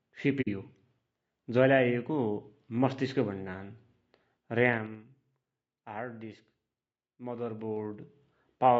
सी यु, जैलाइ एइको मस्तिष्क भुण्डान, RAM, hard disk, motherboard, power